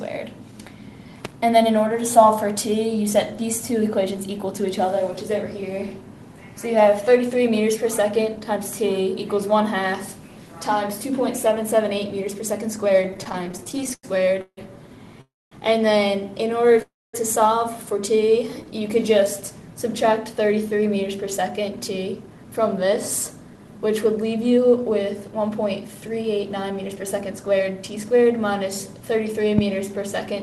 squared. And then in order to solve for t, you set these two equations equal to each other, which is over here. So you have 33 meters per second times t equals 1 half times 2.778 meters per second squared times t squared. And then in order to solve for t, you could just subtract 33 meters per second t from this which would leave you with 1.389 meters per second squared t squared minus 33 meters per second